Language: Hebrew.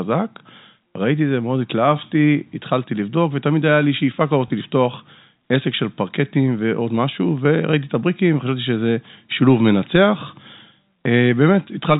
חזק. ראיתי זה, מאוד התלהבתי, התחלתי לבדוק, ותמיד היה לי שאיפה כבר אותי לפתוח עסק של פרקטים ועוד משהו, וראיתי את הבריקים, חשבתי שזה שילוב מנצח. אה, באמת, התחלתי